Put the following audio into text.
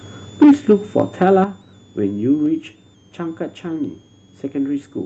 please look for Teela when you reach Changkat Changi Secondary School